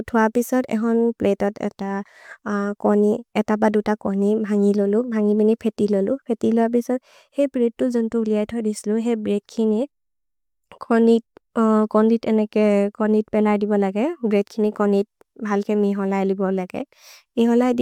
थुअ पिसर् एहोन् प्लेतत् एत कनि एत ब दुत कनि म्हन्गि लुलु। म्हन्गि बिनि फेति लुलु फेति लुअ पिसर् हे ब्रेद् तो जुन्तो उलेअ एथ दिस्लु हे ब्रेद् किने कनि कोन्दित् एनेके। कोन्दित् पेन अदिब लगे भ्रेद् किने कोन्दित् भ्हल्के मिहोल अदिब लगे मिहोल